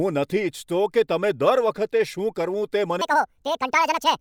હું નથી ઇચ્છતો કે તમે દર વખતે શું કરવું તે મને કહો, તે કંટાળાજનક છે.